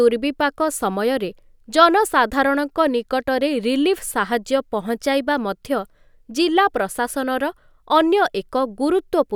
ଦୈବୀଦୂର୍ବିପାକ ସମୟରେ ଜନସାଧାରଣଙ୍କ ନିକଟରେ ରିଲିଫ୍ ସାହାଯ୍ୟ ପହଂଚାଇବା ମଧ୍ୟ ଜିଲ୍ଲା ପ୍ରଶାସନର ଅନ୍ୟ ଏକ ଗୁରୁତ୍ଵପୂର୍ଣ୍ଣ